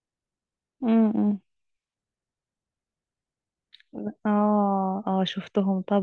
امم اه اه شفتهم